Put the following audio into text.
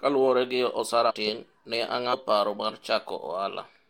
kaluwore gi osara matin, ne ang'ado paro mar chako ohala